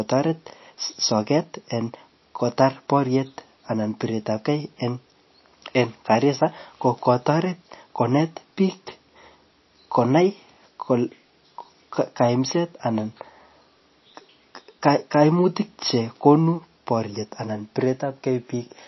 kotoret soget kotar boryeet en bireet ab gee Garissa ko kotoreet koneet biik konaai kaimseet anan koimutik chegune boryeet anan bireet ab gee